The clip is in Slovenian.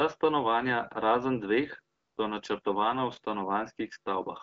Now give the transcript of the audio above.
stanovanja, razen dveh, so načrtovana v stanovanjskih stavbah.